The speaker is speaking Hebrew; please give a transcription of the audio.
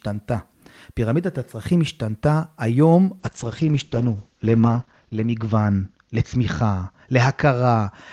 השתנתה. פירמידת הצרכים השתנתה, היום הצרכים השתנו. למה? למגוון, לצמיחה, להכרה,